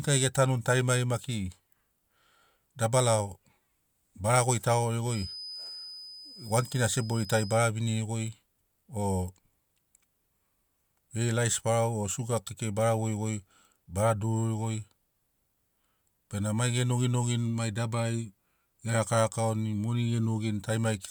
gunikai ge tanuni tarimari maki dabalao bara goi tagori goi wan kina sebori tari bara viniri goi o geri rais farao suga kekei bara voi goi bara dururi goi benamo mai ge noginogini mai dabarai ge rakarakauni moni ge nogini tarimari kika